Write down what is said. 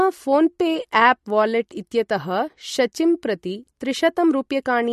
PhonePe app wallet इत्यतः शचिं प्रति त्रिशतं रूप्यकाणि